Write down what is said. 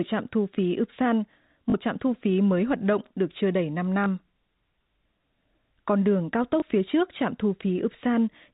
trạm thu phí Ướp San, một trạm thu phí mới hoạt động được chưa đầy 5 năm. Con đường cao tốc phía trước trạm thu phí Ướp San